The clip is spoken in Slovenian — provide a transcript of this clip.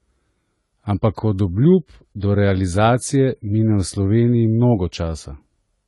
Ampak od obljub do realizacije mine v Sloveniji mnogo časa.